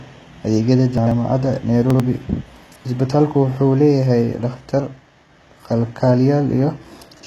ardayda Jaamacadda Nairobi. Isbitaalku wuxuu leeyahay dhakhaatiir, kalkaaliyeyaal iyo